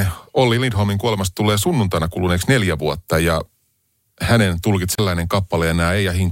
Olli Lindholmin kuolemasta tulee sunnuntaina kuluneeksi neljä vuotta ja hänen tulkitsema tällainen kappale ja nämä Eija